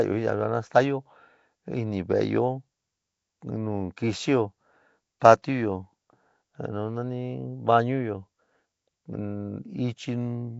ka´ayo ji yaa jaa nostayo niniveiyo nu kikiyo, potiyo no nani bonuyo iehí